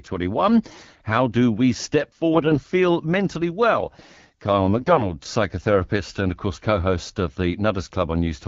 2021, how do we step forward and feel mentally well? Kyle Macdonald, psychotherapist and, of course, co host of the Nutters Club on Newstalk